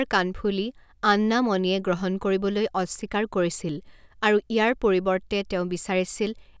কাণফুলি আন্না মণিয়ে গ্ৰহণ কৰিবলৈ অস্বীকাৰ কৰিছিল আৰু ইয়াৰ পৰিৱৰ্তে তেওঁ বিছাৰিছিল